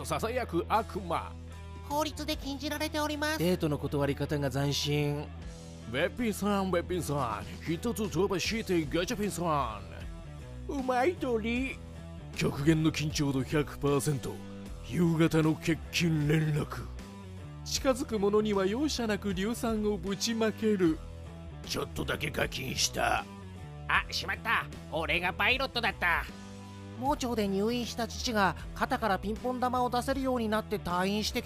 とささやく悪魔法律で禁じられておりますデートの断り方が斬新べっぴんさんべっぴんさん一つ飛ばしてガチャピンさんうまい鳥極限の緊張度100%夕方の欠勤連絡近づく者には容赦なく硫酸をぶちまけるちょっとだけ課金したあしまった俺がパイロットだった盲腸で入院した父が肩からピンポン玉を出せるようになって退院してき